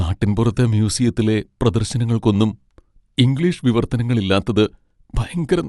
നാട്ടിൻപുറത്തെ മ്യൂസിയത്തിലെ പ്രദർശനങ്ങൾക്കൊന്നും ഇംഗ്ലീഷ് വിവർത്തനങ്ങളില്ലാത്തത് ഭയങ്കര